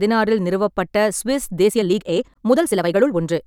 பதினாறில் நிறுவப்பட்ட சுவிஸ் தேசிய லீக் ஏ, முதல் சிலவைகளுள் ஒன்று.